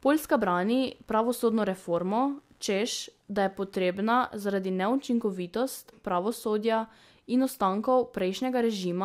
Poljska brani pravosodno reformo, češ da je potrebna zaradi neučinkovitost pravosodja in ostankov prejšnjega režima,